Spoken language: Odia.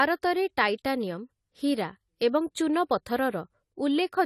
ଭାରତରେ ଟାଇଟାନିୟମ୍, ହୀରା, ଏବଂ ଚୁନପଥରର ଉଲ୍ଲେଖଯୋଗ୍ୟ